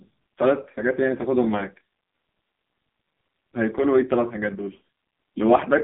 ثلاث حاجات يعني تاخدهم معاك هيكونوا ايه الثلاث حاجات دول لوحدك